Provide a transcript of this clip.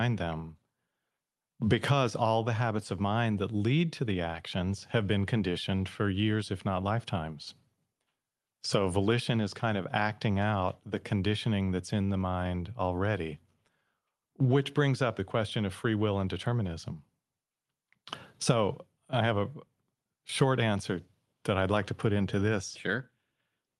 them because all the habits of mind that lead to the actions have been conditioned for years, if not lifetimes. So, volition is kind of acting out the conditioning that's in the mind already, which brings up the question of free will and determinism. So, I have a short answer that I'd like to put into this. Sure.